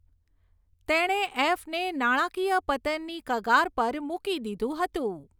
તેણે એફને નાણાકીય પતનની કગાર પર મૂકી દીધું હતું.